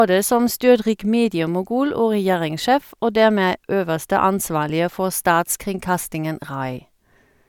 Både som styrtrik mediemogul og regjeringssjef, og dermed øverste ansvarlige for statskringkastingen RAI.